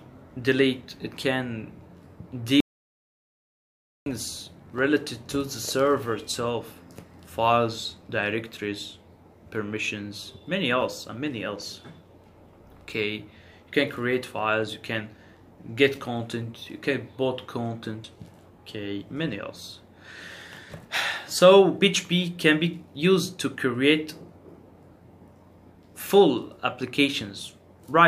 delete it can deal things related to the server itself files directories permissions many else and many else okay you can create files you can get content you can bot content okay many else so PHP can be used to create full applications